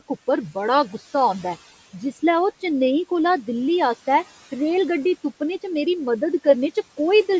उप्पर बड़ा गुस्सा औंदा ऐ जिसलै ओह् चेन्नई कोला दिल्ली आस्तै रेलगड्डी तुप्पने च मेरी मदद करने च कोई